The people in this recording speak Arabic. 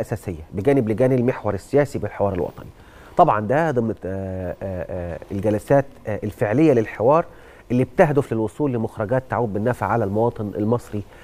الاساسيه بجانب لجان المحور السياسي بالحوار الوطني طبعا ده ضمن الجلسات الفعليه للحوار اللي بتهدف للوصول لمخرجات تعود بالنفع على المواطن المصري